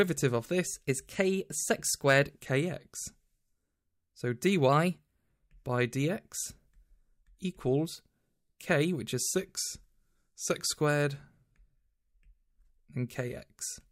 derivative of this is k sec squared kx. So dy by dx equals k, which is 6, sec squared, and kx.